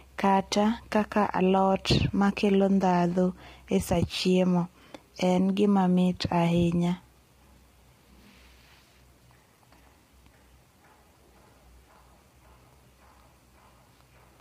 kata kaka alot makelo ndhadho e saa chiemo en gima mit ahinya.